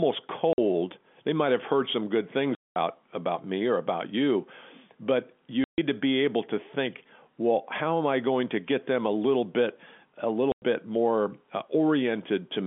almost cold they might have heard some good things about about me or about you but you need to be able to think well how am i going to get them a little bit a little bit more uh, oriented to